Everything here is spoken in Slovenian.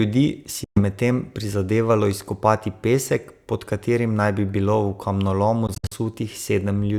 ljudi si medtem prizadevalo izkopati pesek, pod katerim naj bi bilo v kamnolomu zasutih sedem